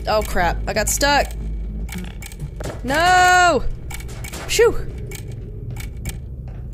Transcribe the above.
Oh crap, I got stuck. No! Shoo!